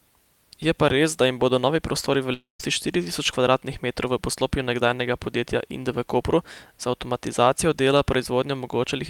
Je pa res, da jim bodo novi prostori v velikosti štiri tisoč kvadratnih metrov v poslopju nekdanjega podjetja Inde v Kopru z avtomatizacijo dela proizvodnje omogočali